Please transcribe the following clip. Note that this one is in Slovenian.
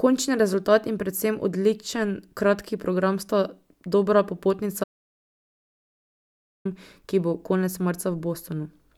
Končni rezultat in predvsem odličen kratki program sta dobra popotnica ki bo konec marca v Bostonu.